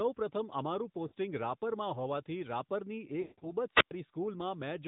સૌપ્રથમ અમારું પોસ્ટિંગ રાપરમાં હોવાથી રાપરની એક ખૂબ જ સારી સ્કૂલમાં મેં